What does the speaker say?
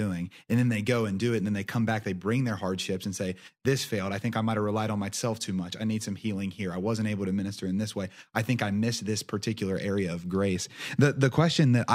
doing. And then they go and do it. And then they come back, they bring their hardships and say, This failed. I think I might have relied on myself too much. I need some healing here. I wasn't able to minister in this way. I think I missed this particular area of grace. The the question that